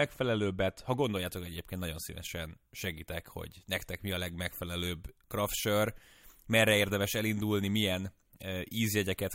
legmegfelelőbbet. Ha gondoljátok egyébként, nagyon szívesen segítek, hogy nektek mi a legmegfelelőbb kraftsör, merre érdemes elindulni, milyen eh, ízjegyeket